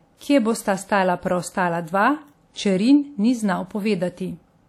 Kje bosta stala preostala dva, Čerin ni znal povedati.